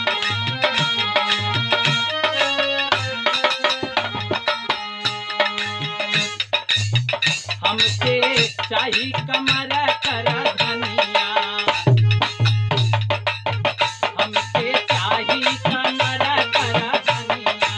हमसे चाहिए कमरा करा धनिया